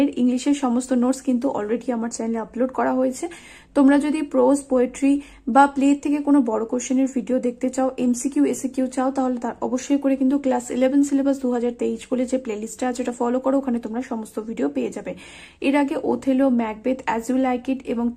ইংলিশের সমস্ত নোটস কিন্তু অলরেডি আমার চ্যানেলে আপলোড করা হয়েছে তোমরা যদি প্রোজ পোয়েট্রি বা প্লে থেকে কোনো বড় কোশ্চেনের ভিডিও দেখতে চাও এমসিকিউ কিউ চাও তাহলে তার অবশ্যই করে কিন্তু ক্লাস ইলেভেন সিলেবাস দু হাজার বলে যে প্লেলিস্টটা আছে ওটা ফলো করো ওখানে তোমরা সমস্ত ভিডিও পেয়ে যাবে এর আগে Othello Macbeth as you like it এবং